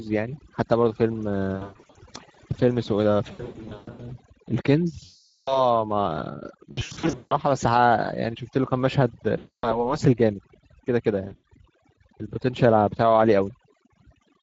يعني حتى برضه فيلم آه، فيلم اسمه ايه ده فيلم آه، الكنز ما ما شفتوش بصراحة بس ح... يعني شفت له كام مشهد ممثل جامد كده كده يعني البوتنشال بتاعه عالي قوي